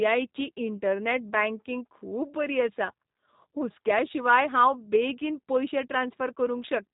I. ची internet banking खूब बरी आसा. हुस्क्या शिवाय हांव बेगीन पयशे ट्रांस्फर करूंक शकता.